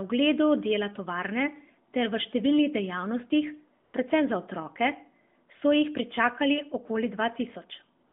ogledu dela tovarne ter v številnih dejavnostih, predvsem za otroke, so jih pričakali okoli dva tisoč.